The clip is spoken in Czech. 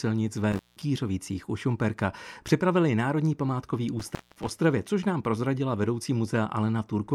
silnic ve Výkýřovicích u Šumperka. Připravili Národní památkový Ostravě, což nám prozradila vedoucí muzea Alena Turková.